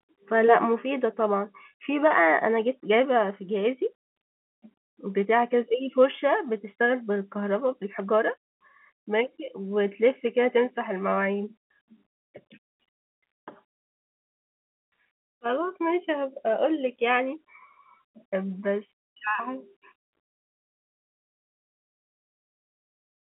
فلا مفيدة طبعا في بقى انا جبت جايبة في جهازي بتاع كده زي فرشة بتشتغل بالكهرباء بالحجارة ماشي وتلف كده تمسح المواعين خلاص ماشي هبقى اقولك يعني بس